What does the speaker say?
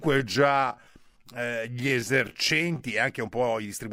già eh, gli esercenti e anche un po' i distributori